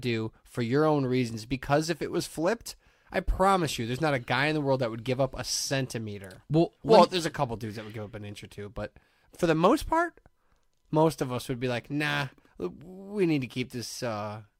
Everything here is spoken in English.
do for your own reasons. Because if it was flipped. I promise you, there's not a guy in the world that would give up a centimeter. Well, well, there's a couple dudes that would give up an inch or two, but for the most part, most of us would be like, nah, we need to keep this, uh,